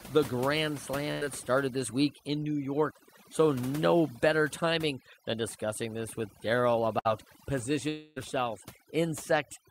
the Grand Slam that started this week in New York. So, no better timing than discussing this with Darrell about positioning yourself, insect